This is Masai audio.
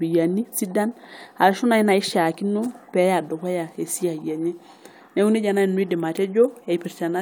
iropiyiani sidan ashu naa naishaakino peeya edukuya esiai enye, naaku neja nai aidim nanu atejo eipirta ena